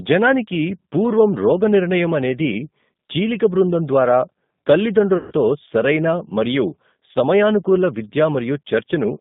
జననానికి పూర్వం రోగనిర్ణయం అనేది చీలిక బృందం ద్వారా తల్లిదండ్రులతో సరైన మరియు సమయానుకూల విద్య మరియు చర్చను